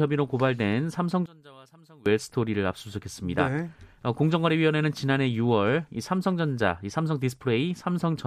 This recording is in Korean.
혐의로 고발된 삼성전자와 삼성웰스토리를 압수수색했습니다. 네. 어, 공정거래위원회는 지난해 6월 이 삼성전자, 이 삼성디스플레이, 삼성전기,